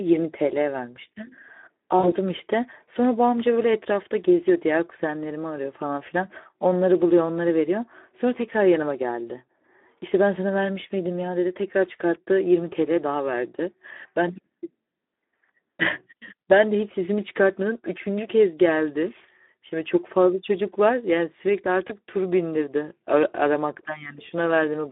20 TL vermişti. Aldım işte. Sonra bu amca böyle etrafta geziyor. Diğer kuzenlerimi arıyor falan filan. Onları buluyor, onları veriyor. Sonra tekrar yanıma geldi. İşte ben sana vermiş miydim ya dedi. Tekrar çıkarttı. 20 TL daha verdi. Ben ben de hiç sesimi çıkartmadım. Üçüncü kez geldi. Şimdi çok fazla çocuk var. Yani sürekli artık tur bindirdi ar- aramaktan. Yani şuna verdim mi,